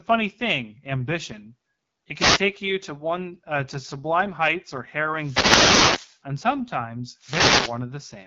funny thing. Ambition. It can take you to one uh, to sublime heights or harrowing depths, and sometimes they are one and the same.